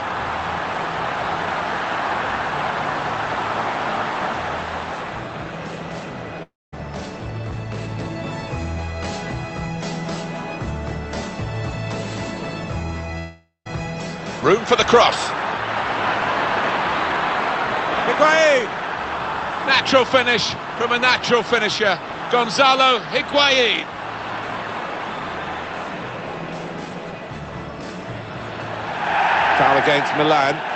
Room for the cross. Higuain. Natural finish from a natural finisher. Gonzalo Higuain. Foul against Milan.